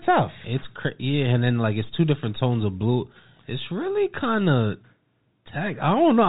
tough. It's cr- yeah, and then like it's two different tones of blue. It's really kind of tag. I don't know.